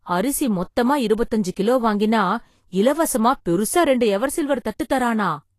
அரிசி மொத்தமா இருவத்து அஞ்சு கிலோ வாங்கினா, இலவசமா பெருசா ரெண்டு எவர்சில்வர் தட்டு தரானா..